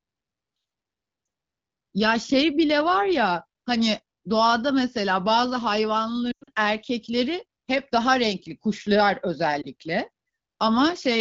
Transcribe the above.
Ya şey bile var ya hani doğada mesela bazı hayvanların erkekleri hep daha renkli kuşlar özellikle. Ama